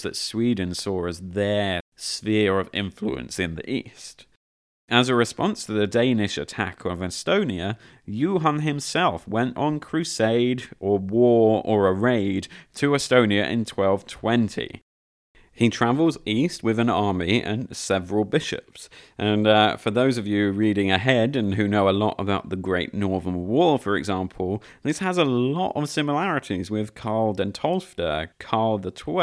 that Sweden saw as their sphere of influence in the East. As a response to the Danish attack on Estonia, Johan himself went on crusade or war or a raid to Estonia in 1220. He travels east with an army and several bishops. And uh, for those of you reading ahead and who know a lot about the Great Northern War, for example, this has a lot of similarities with Karl den Tolfter, Karl XII,